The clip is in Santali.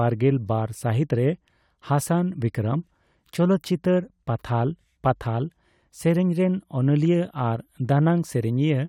ᱵᱟᱨᱜᱮᱞ ᱵᱟᱨ ᱥᱟᱦᱤᱛ ᱨᱮ ᱦᱟᱥᱟᱱ 'ᱵᱤᱠᱨᱚᱢ' ᱪᱚᱞᱚᱛᱪᱤᱛᱟᱹᱨ ᱯᱟᱛᱷᱟᱞᱟ ᱯᱟᱛᱷᱟᱞᱟ' ᱥᱮᱨᱮᱧᱨᱮᱱ ᱚᱱᱚᱞᱤᱭᱟ ᱟᱨ ᱫᱟᱱᱟᱝ ᱥᱮᱨᱮᱧᱤᱭᱟ